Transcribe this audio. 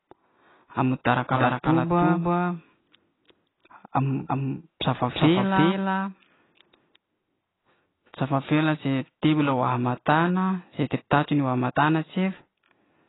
am tara ka la tuba, am safa fela. safa fela se tiba la hama tanah. se tep tacu wa ama tanah cef